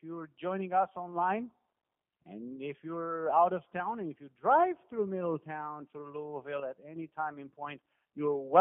you're joining us online, and if you're out of town, and if you drive through Middletown, through Louisville at any time in point, you're